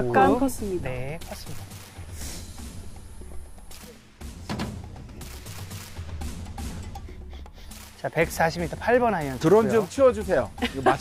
약간 컸습니다. 네, 컸습니다. 자, 140m 8번 아이언. 드론 좀 치워주세요. 이거 맞을